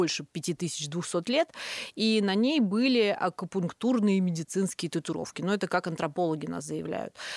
больше 5200 лет, и на ней были акупунктурные медицинские татуировки. Но ну, это как антропологи нас заявляют.